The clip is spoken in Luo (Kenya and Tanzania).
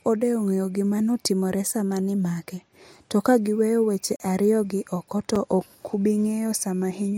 odewo ng'eyo gima notimore sama nimake. To kagiweyo weche ario gi oko to okubingeyo sama